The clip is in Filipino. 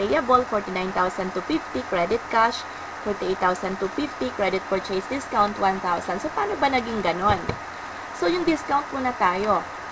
payable, 49,250, credit cash, 48,250, credit purchase discount, 1,000. So, paano ba naging ganon? So, yung discount muna tayo.